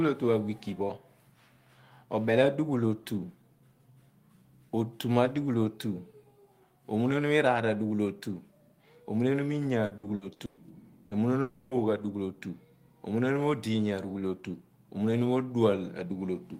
ghul otu a weeki pho obeel adughul otu otum ma dughul otu omuneniom iraar adughul oto omunenu inyaa adughul otu, omunenum oogh adughul otu omunenum odiiny adughul otu omunenum odual adughul otu